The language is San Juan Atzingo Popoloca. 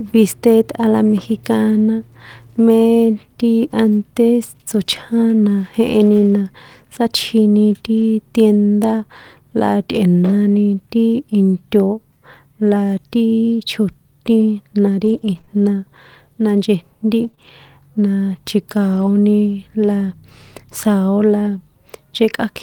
bistec a la mexicana, mé ti ante tsochján na jehe na sátjini ti tienda la tꞌe̱nani ti into la ti chjotín la ri ijna. Na nchejntí, na tji̱ka̱oni la, sa̱o la nchekꞌákjeni